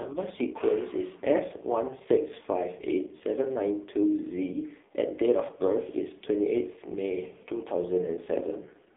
Number sequence IS S one six five eight seven nine two Z and Date of birth IS twenty eighth May two thousand and seven